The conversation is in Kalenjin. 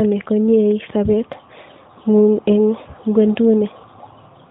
konyei sopet ng'ung eng ng'wenduni